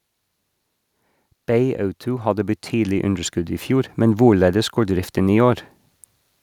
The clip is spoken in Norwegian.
- Bay Auto hadde betydelig underskudd i fjor, men hvorledes går driften i år?